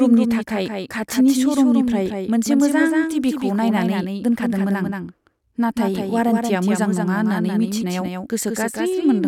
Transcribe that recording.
रुमनि थाखाय खाथिनि श'रुमनिफ्राय मोनसे मोजां टि.भि.खौ नायनानै दोनखादोंमोन आं, नाथाय वारेन्टिया मोजां नङा होन्नानै मिथिनायाव गोसो गाज्रि